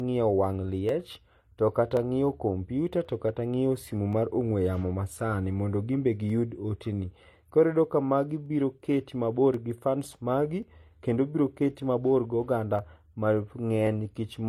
ng'iewo wang' liech, to kata ng'iewo kompiuta to kata ng'iewo sime mar ong'ue yamo masani mondo gin be giyud oteni. Koro iyudo ka magi biro keti mabor gi fans magi, kendo biro keti mabor goganda mang'eny nikech